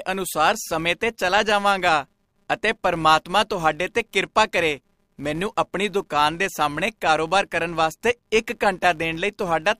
ਅਨੁਸਾਰ ਸਮੇਂ 'ਤੇ ਚਲਾ ਜਾਵਾਂਗਾ, ਅਤੇ ਪ੍ਰਮਾਤਮਾ ਤੁਹਾਡੇ 'ਤੇ ਕਿਰਪਾ ਕਰੇਮੈਨੂੰ ਆਪਣੀ ਦੁਕਾਨ ਦੇ ਸਾਹਮਣੇ ਕਾਰੋਬਾਰ ਕਰਨ ਵਾਸਤੇ ਇੱਕ ਘੰਟਾ ਦੇਣ ਲਈ ਤੁਹਾਡਾ